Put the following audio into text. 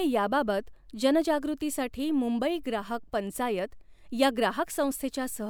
याबाबत जनजागृतीसाठी मुंबई ग्राहक पंचायत या ग्राहक संस्थेच्या